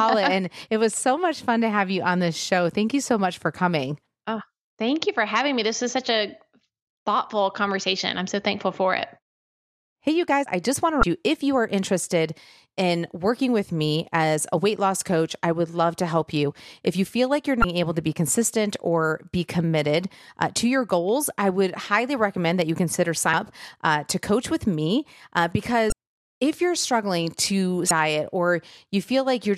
call it. And it was so much fun to have you on this show. Thank you so much for coming. Oh, thank you for having me. This is such a thoughtful conversation. I'm so thankful for it. Hey, you guys, I just want to you if you are interested in working with me as a weight loss coach, I would love to help you. If you feel like you're being able to be consistent or be committed uh, to your goals, I would highly recommend that you consider signing up uh, to coach with me uh, because if you're struggling to diet or you feel like you're